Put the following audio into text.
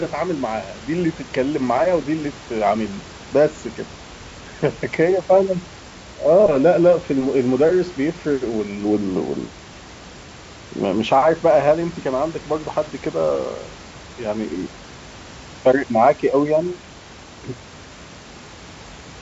اتعامل معاها دي اللي تتكلم معايا ودي اللي تعاملني بس كده هي فعلا اه لا لا في الم- المدرس بيفرق وال... وال... وال... م- مش عارف بقى هل انت كان عندك برضو حد كده يعني فارق معاكي قوي يعني